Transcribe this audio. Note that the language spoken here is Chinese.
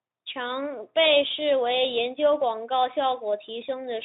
常被视为研究广告效果提升的